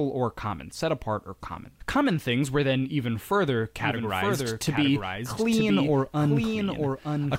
or common, set apart or common. Common things were then even further categorized to be clean or unclean. A